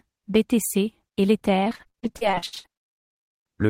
BTC, et l'Ether, ETH. Le